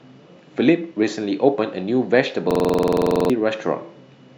Felipe recently opened A New Vegetable Restaurant